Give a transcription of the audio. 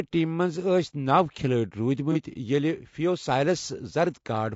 ٹیٖمہِ منز ٲسٖی نَو کِھلٲڑۍ روٗدۍمٕتۍ ییلہِ فیوسایلس زرد کارڈ